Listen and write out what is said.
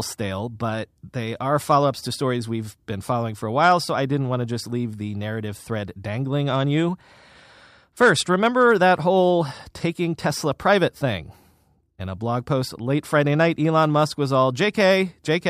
stale, but they are follow ups to stories we've been following for a while, so I didn't want to just leave the narrative thread dangling on you. First, remember that whole taking Tesla private thing? In a blog post late Friday night, Elon Musk was all JK,